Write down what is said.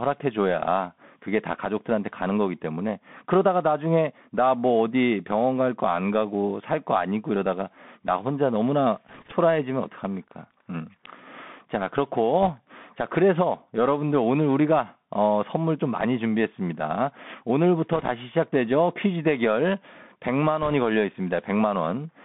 허락해 줘야 그게 다 가족들한테 가는 거기 때문에 그러다가 나중에 나 뭐 어디 병원 갈 거 안 가고 살 거아니고 이러다가 나 혼자 너무나 초라해지면 어떡합니까? 음. 자, 그렇고 자, 그래서 여러분들 오늘 우리가 어, 선물 좀 많이 준비했습니다. 오늘부터 다시 시작되죠. 퀴즈 대결. 100만 원이 걸려 있습니다. 100만 원.